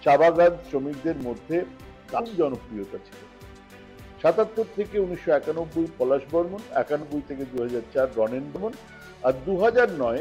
চা বাগান শ্রমিকদের মধ্যে দারুণ জনপ্রিয়তা ছিল সাতাত্তর থেকে উনিশশো একানব্বই পলাশ বর্মন একানব্বই থেকে দু চার রনেন বর্মন আর দু হাজার নয়ে